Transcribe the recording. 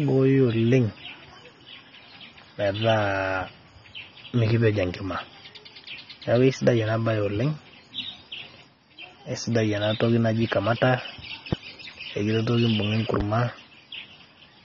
kibooyo oleng' metaa mikipej enkima .niaku isidai ena bae oleng'eisidai ena toki naji kamata ekiretoki imbung'a enkurma,